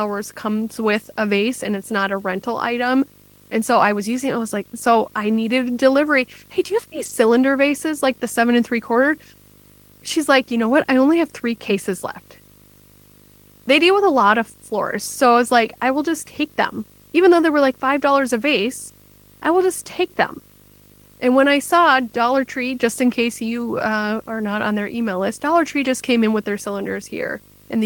flowers comes with a vase and it's not a rental item. And so I was using it. I was like, so I needed a delivery. Hey, do you have any cylinder vases like the seven and three quarter? She's like, you know what? I only have three cases left. They deal with a lot of floors. So I was like, I will just take them. Even though they were like $5 a vase, I will just take them. And when I saw Dollar Tree, just in case you uh, are not on their email list, Dollar Tree just came in with their cylinders here in the